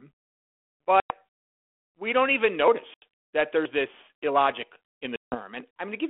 but we don't even notice that there's this illogic in the term. And I'm going to give